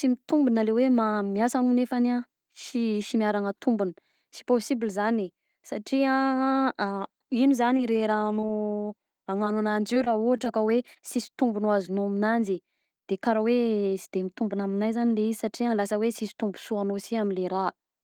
Tsy mitombina le hoe ma- miasa hono nefany sy sy miaragna tombony, sy possible zany e, satria igno zagny le rahanao agnagno ananjy io raha ohatra ka hoe sisy tombony ho azonao amignanjy e, de karaha hoe sy de mitombina aminahy zany le izy satria lasa hoe sisy tombosoa ho anao si am'le raha.